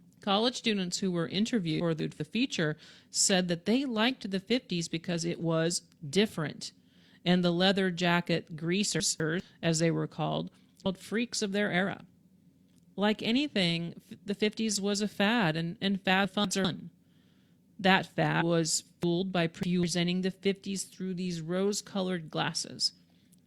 College students who were interviewed for the feature said that they liked the 50s because it was different and the leather jacket greasers, as they were called, called freaks of their era. Like anything, the 50s was a fad, and, and fads are fun. That fad was fueled by presenting the 50s through these rose colored glasses.